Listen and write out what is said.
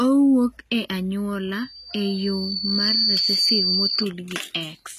Owuok e anyuola e yo mar recessive motudi gi X